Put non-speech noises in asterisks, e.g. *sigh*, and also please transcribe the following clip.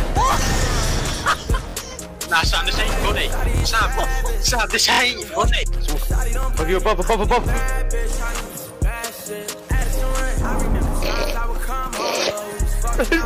*laughs* nah, Sam, this ain't funny. Sam, Sam, this ain't funny. Above you, above, above, above. There's